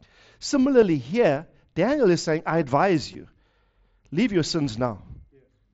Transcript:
Similarly, here, Daniel is saying, I advise you, leave your sins now.